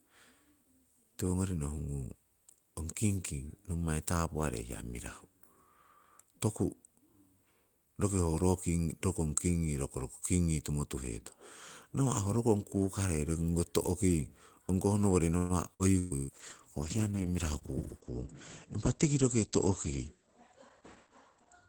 Tiwongori nohugun, hong kingking nommai tapuwarei hiya mirahu. Toku ho rokong kingi tumoh tuhekon, nawa' oh rokon kukarei roki to'king. Ong koh roki hoikui oh hiya mirahu noi kuhkun. Impah tiroki tohki